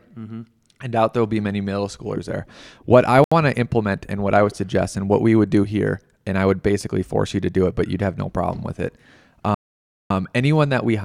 Mm-hmm. I doubt there will be many middle schoolers there. What I want to implement and what I would suggest and what we would do here, and I would basically force you to do it, but you'd have no problem with it. Um, anyone that we